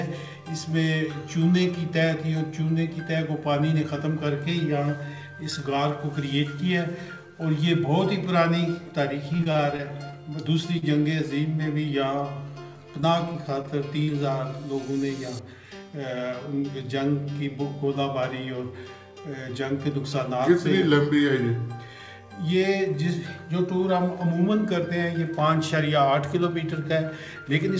ہے اس میں چونے کی تیہ تھی اور چونے کی تیہ کو پانی نے ختم کر کے یہاں اس گار کو کریٹ کیا ہے اور یہ بہت ہی پرانی تاریخی گار ہے دوسری جنگ عظیم میں بھی یہاں پناہ کی خاطر تین ہزار لوگوں نے یہاں جنگ کی گولہ باری اور جنگ کے نقصانات یہ جس جو ٹور ہم عموماً کرتے ہیں یہ پانچ چار یا آٹھ کلو میٹر کا ہے لیکن اس